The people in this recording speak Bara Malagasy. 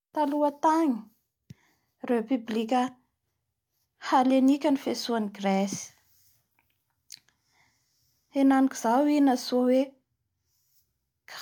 Taloha tagny Republique Halenique ny fiantsoana an'i Grece henaniky izao i natsoa hoe